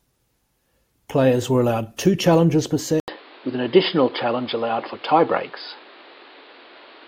Players were allowed two challenges per set, with an additional challenge allowed for tiebreaks.